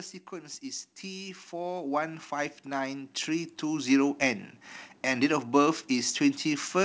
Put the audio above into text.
sequence is T four one five nine three two zero N and date of birth is twenty first